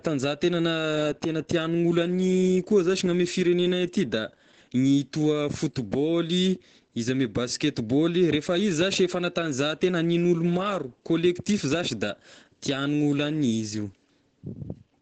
fanatanjahategna tegna tian'ny olo hania koa zashy ny ame firegnenay aty da ny toa footy baôly, izy ame baskety baôly, rehefa izy zashy e fanatanzahantegna hagnin'ny olo maro collectif zashy da tiagn'ny olo hania izy io.